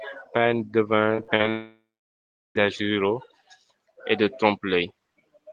Payne devint peintre paysages ruraux et de trompe-l'œil.